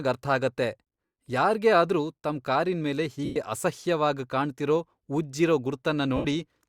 ಅರ್ಥಾಗತ್ತೆ. ಯಾರ್ಗೇ ಆದ್ರೂ ತಮ್ ಕಾರಿನ್ಮೇಲೆ ಹೀಗೆ ಅಸಹ್ಯವಾಗ್ ಕಾಣ್ತಿರೋ ಉಜ್ಜಿರೋ ಗುರ್ತನ್ನ ನೋಡಿ